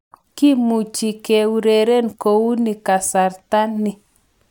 Kimuchi keureren kouni kasarta ni